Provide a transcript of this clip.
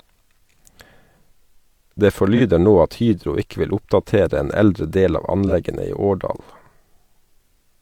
Det forlyder nå at Hydro ikke vil oppdatere en eldre del av anleggene i Årdal.